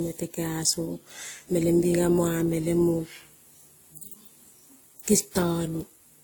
mo keaso, meleng bega meleng mo kiltone.